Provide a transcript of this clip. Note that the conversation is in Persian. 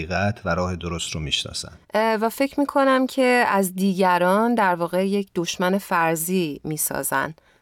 حقیقت و راه درست رو میشناسن و فکر میکنم که از دیگران در واقع یک دشمن فرضی میسازن